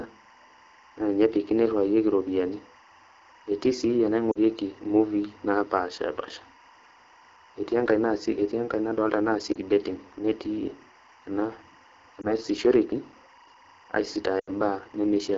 na ninye epiki nirriwarieki ropiyaiani. Etii si enaing'orieki imuvii napaashapasha. Etii enkae nadolta nasieki betting. Netii enaasishoreki, aisitaaya mbaa nemeishaa.